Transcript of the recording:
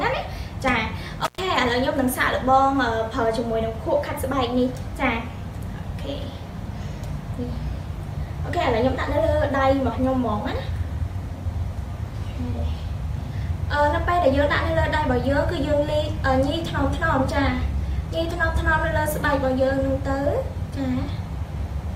ណាចាអេឥឡូវខ្ញុំនឹងសាកល្បងប្រើជាមួយនឹងខួកខាត់ស្បែកនេះចាអូខេនេះអូខេឥឡូវខ្ញុំដាក់នៅលើដៃរបស់ខ្ញុំហ្មងណាអឺនៅពេលដែលយើងដាក់នៅលើដៃរបស់យើងគឺយើងលីញីថ្នមថ្នមចាញីថ្នមថ្នមនៅលើស្បែករបស់យើងនឹងទៅចា